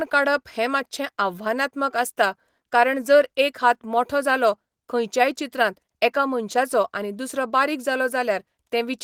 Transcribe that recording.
काडप हें मातशें आव्हानात्मक आसता कारण जर एक हात मोठो जालो खंयच्याय चित्रांत एका मनशाचो आनी दुसरो बारीक जालो जाल्यार तें